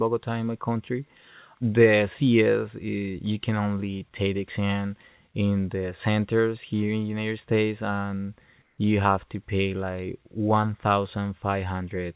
Bogota, in my country the CS eh, you can only take the exam in the centers here in the United States and you have to pay like one thousand five hundred